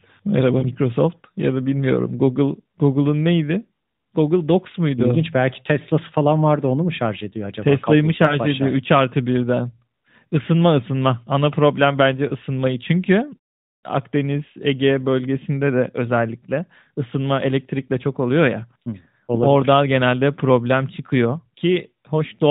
Merhaba Microsoft ya da bilmiyorum Google Google'ın neydi? Google Docs muydu? İlginç belki Tesla'sı falan vardı onu mu şarj ediyor acaba? Tesla'yı mı şarj ediyor 3 artı birden Isınma ısınma. Ana problem bence ısınmayı. Çünkü Akdeniz, Ege bölgesinde de özellikle ısınma elektrikle çok oluyor ya. Hı, olabilir. genelde problem çıkıyor. Ki hoş